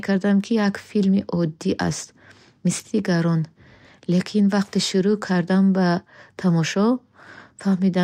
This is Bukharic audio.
мекардам, ки он як филми оддӣ аст, мисли дигарон. Лекин вақте шуруъ кардам ба тамошо, фаҳмидам,